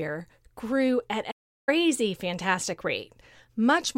grew at crazy, fantastic rate, much